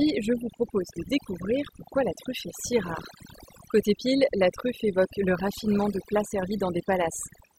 je vous propose de découvrir pourquoi la truffe est si rare. Côté pile, la truffe évoque le raffinement de plats servis dans des palaces.